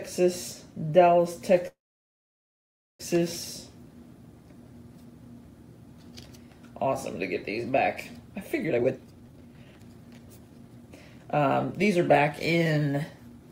Texas Dallas, Texas. Awesome to get these back. I figured I would. Um, these are back in